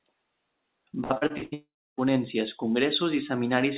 Va participar ponències, congressos i seminaris